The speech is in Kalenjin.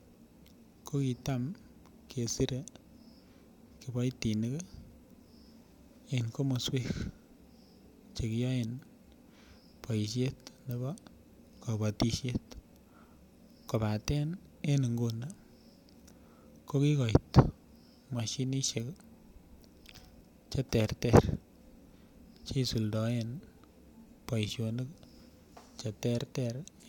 kokitam kesire kiboitinik en komoswek chekiyoen boishet nepo kopotishet kopaten en Nguni kokikoit moshinisheki cheterter cheisuldoen boishonik cheterter